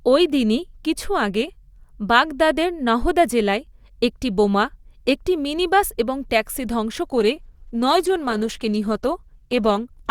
ওইদিনই কিছু আগে বাগদাদের নাহদা জেলায় একটি বোমা একটি মিনি বাস এবং ট্যাক্সি ধ্বংস করে নয়জন মানুষকে নিহত এবং